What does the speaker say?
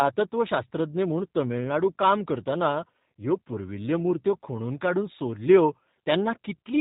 पुरातत्वशास्त्रज्ञ म्हूण तामिळनाडू काम करतना ह्यो पुर्विल्ल्यो मुर्त्यो खणून काडून सोदल्यो तेन्ना कितली